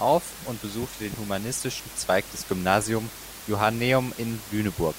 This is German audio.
auf und besuchte den humanistischen Zweig des Gymnasiums Johanneum in Lüneburg.